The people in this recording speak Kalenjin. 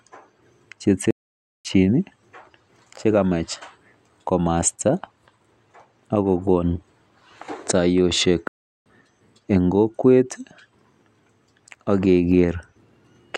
cheterterchin chekamach komasta akokon tayoshek en kokwet ageger